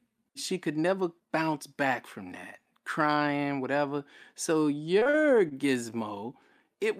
She could never bounce back from that, crying, whatever. So your gizmo, it